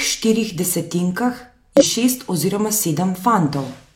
štirih desetinkah je šest oziroma sedem fantov.